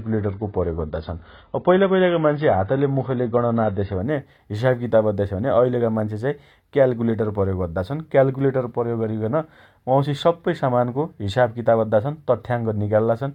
क्याल्कुलेटरको प्रयोग अद्दा छन् । पैला पैलाका मान्छे हातले मुखले गणना अद्देछे भने हिसाब किताब अद्देछे भने अइलेका मान्छे चाइ क्याल्कुलेटर प्रयोग अद्दा छन् । क्याल्कुलेटर प्रयोग अरिकन वाउँछि सप्पै सामानको हिसाबकिताब अद्दा छन् । तथ्याङ्क निकाल्ला छन्